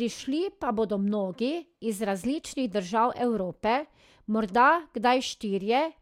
Prišli pa bodo mnogi iz različnih držav Evrope, morda kdaj štirje,